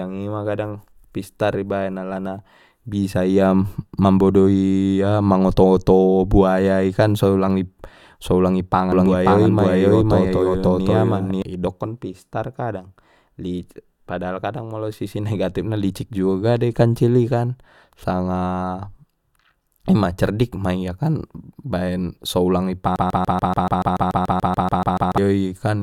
i ma kadang pistar i baen alana bisa mambodoi aha mngoto oto buaya i kan so ulang ipangan buayo i ma ia i oto otoon ia ma idokkon pistar kadang, padahal kadang molo sisi negatifna licik juo ga de kancili kan sanga ima cerdik ma ia baen so ulang ipangan kan